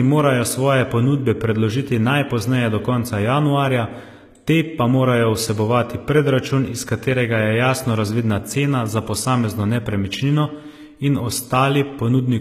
morajo svoje ponudbe predložiti najpozneje do konca januarja, te pa morajo vsebovati predračun, iz katerega je jasno razvidna cena za posamezno nepremičnino in ostali ponudnikovi